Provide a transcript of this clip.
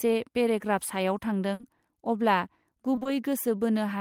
paragraph सायाव थांदों, अब्ला गुबै गोसो बोनो